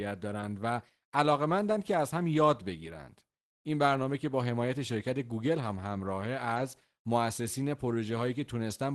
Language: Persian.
دارند و علاقمندند که از هم یاد بگیرند. این برنامه که با حمایت شرکت گوگل هم همراهه از مؤسسین پروژه هایی که تونستن